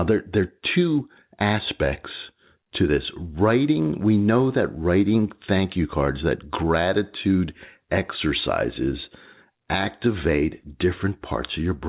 there, there are two aspects to this. Writing, we know that writing thank you cards, that gratitude exercises activate different parts of your